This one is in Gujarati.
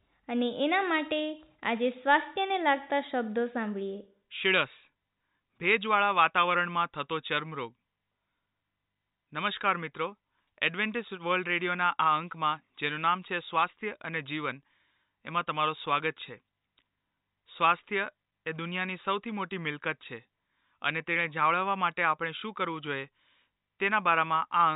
અને એના માટે આજે સ્વાસ્થ્યને લાગતા શબ્દો સાંભળીએ શીળસ ભેજવાળા વાતાવરણમાં થતો ચર્મરોગ નમસ્કાર મિત્રો એડવેન્ટિસ વર્લ્ડ રેડિયોના આ અંકમાં જેનું નામ છે સ્વાસ્થ્ય અને જીવન એમાં તમારું સ્વાગત છે સ્વાસ્થ્ય એ દુનિયાની સૌથી મોટી મિલકત છે અને તેને જાળવવા માટે આપણે શું કરવું જોઈએ તેના બારામાં આ